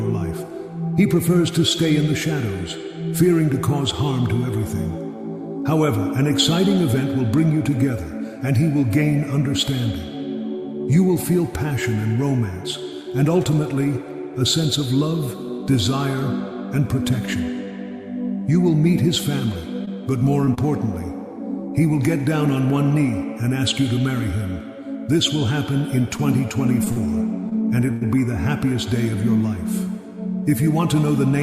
life. He prefers to stay in the shadows, fearing to cause harm to everything. However, an exciting event will bring you together, and he will gain understanding. You will feel passion and romance, and ultimately, a sense of love, desire, and protection. You will meet his family, but more importantly, he will get down on one knee and ask you to marry him. This will happen in 2024, and it will be the happiest day of your life. If you want to know the name